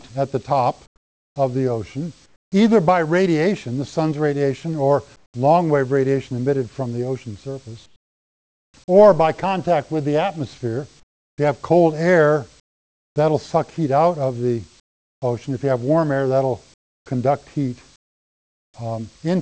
at the top of the ocean, either by radiation, the sun's radiation, or long wave radiation emitted from the ocean surface, or by contact with the atmosphere. If you have cold air, that'll suck heat out of the ocean. If you have warm air, that'll conduct heat um, into